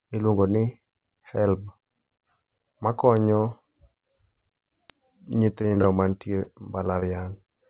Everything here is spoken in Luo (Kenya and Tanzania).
Iluongo ni HELB. Ma konyo nyithindo mantie mbalariany